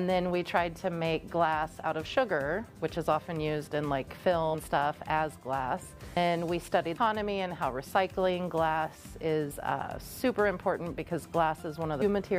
then we tried to make glass out of sugar, which is often used in like films and stuff as glass. And we studied economy and how recycling glass is uh, super important because glass is one of